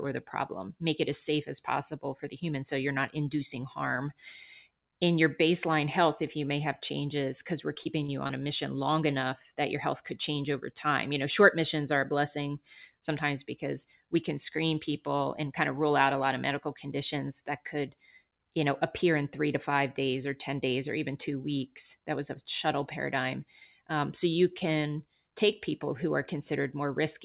or the problem, make it as safe as possible for the human, so you're not inducing harm in your baseline health if you may have changes because we're keeping you on a mission long enough that your health could change over time you know short missions are a blessing sometimes because we can screen people and kind of rule out a lot of medical conditions that could you know appear in three to five days or ten days or even two weeks that was a shuttle paradigm um, so you can take people who are considered more risky,